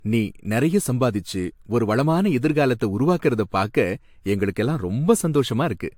நீ நறைய சம்பாதிச்சு ஒரு வளமான எதிர்காலத்தை உருவாக்கறத பாக்க எங்களுக்கெல்லாம் ரொம்ப சந்தோஷமா இருக்கு.